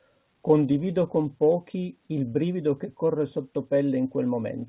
Condivido con pochi il brivido che corre sottopelle in quel momento.